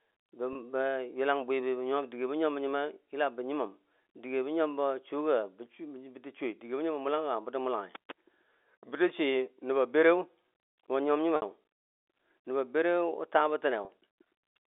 bwibi dige bo nyom bo nyoma nyome la bo nyi mom, dige bo nyombo chooka biti choo, dige bo nyom bo mulangka, biti chwii nobo bere wo nyimom nyome, nobo bere wo taa bitine